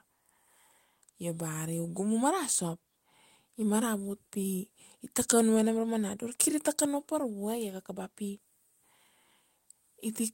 Io ba ari u gumu ma ra sop i maravut pi takan vue nam ra mana dur, kir i takan vapar vue ia kaka ba pi i ti